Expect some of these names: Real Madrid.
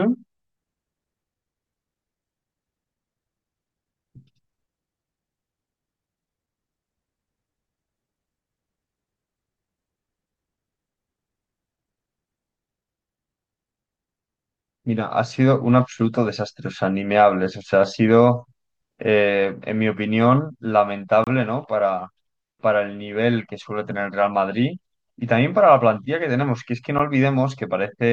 Mira, ha sido un absoluto desastre, o sea, ni me hables, o sea, ha sido, eh, en mi opinión, lamentable, ¿no? Para, para el nivel que suele tener el Real Madrid y también para la plantilla que tenemos, que es que no olvidemos que